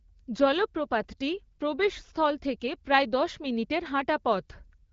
জলপ্রপাতটি প্রবেশস্থল থেকে প্রায় দশ মিনিটের হাঁটা পথ।